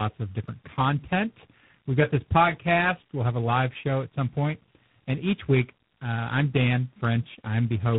lots of different content. We've got this podcast. We'll have a live show at some point. And each week, uh, I'm Dan French. I'm the